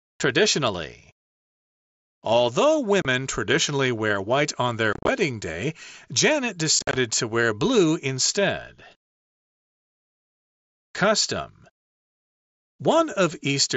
Traditionally. Although women traditionally wear white on their wedding day, Janet decided to wear blue instead. Custom. One of Easter's